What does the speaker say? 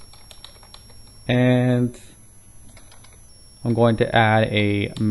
And I'm going to add a